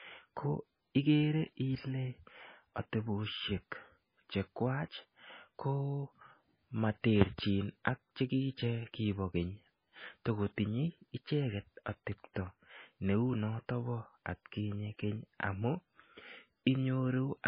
ko igere ile ateposhek che kwach komaterchin ak chekiche kipo keny tokotinyei icheket atepto neu noto bo atkinye keny amu inyoru